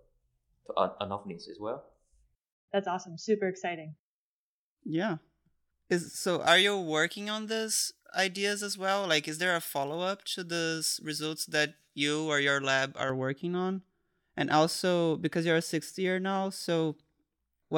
to anopheles as well. That's awesome. Super exciting. Yeah. Is so are you working on these ideas as well? Like is there a follow up to those results that you or your lab are working on? And also because you're a sixth year now, so what